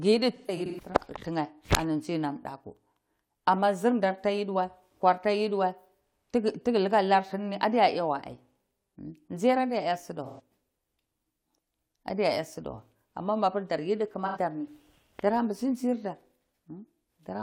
gingae hidi tira yiyidae tanae ani ndzi nam daku amazir ndar da yidi wae nkwar da ta yidi wae tige-tige yidi latur nkeh alari toh adiya ya wai nziraye adiya ya side adiya ya sida wai amamapir dar yide kuma dirni darambizi ndzir dar ndara